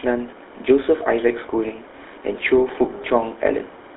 Krishnan Joseph Isaac Schooling and Choe Fook Cheong Alan